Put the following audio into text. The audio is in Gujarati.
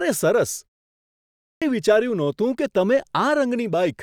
સરસ! ક્યારેય વિચાર્યું નહોતું કે તમે આ રંગની બાઇક